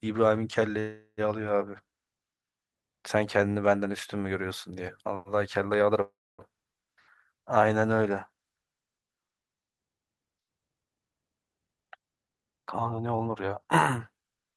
İbrahim'in kelleyi alıyor abi. Sen kendini benden üstün mü görüyorsun diye. Allah kelleyi alırım. Aynen öyle. Kanuni olunur ya.